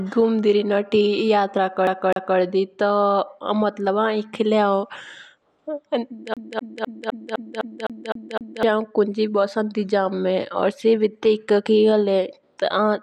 घोमडी री नोथी यात्रा कोर्डी मतलब हाउं एखिले होन। या हूं कुंजी बसंदी जाऊं या से भी तेयको की होली तो